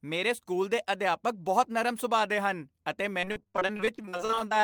ਮੇਰੇ ਸਕੂਲ ਦੇ ਅਧਿਆਪਕ ਬਹੁਤ ਨਰਮ ਸੁਭਾਅ ਦੇ ਹਨ ਅਤੇ ਮੈਨੂੰ ਪੜ੍ਹਨ ਵਿੱਚ ਮਜ਼ਾ ਆਉਂਦਾ